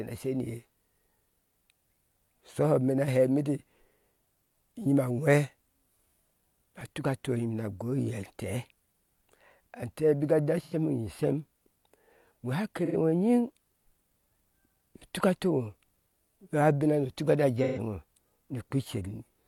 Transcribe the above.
shena she niiye ishoho imena hɛi ati yiima a whéé a tuk a to yim na gɔɔ oye antɛɛ ym antɛɛ antɛɛ bik ana shemi yim ishem uwheha akele eŋo a nyiŋ tuk a toŋo nu ai ubinhana tuke na jeŋe eŋo ni ukpi ce